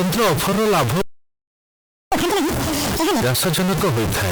ଅଫର୍‌ର ଲାଭ ଉଠାନ୍ତି ନାହିଁ, ଏହା ନିରାଶାଜନକ ହୋଇଥାଏ।